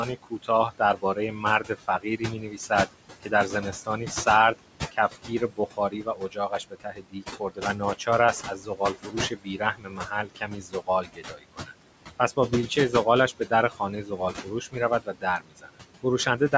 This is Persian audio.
کوتاه درباره مرد فقیری می نویسد که در زمستانی سرد کفگیر بخاری و اجاقش به ته دیگ خورده و ناچار است از زغال فروش بیرحم محل کمی زغال گدایی کند. پس با بیلچه زغالش به در خانه زغال فروش می رود و در می زند. فروشنده در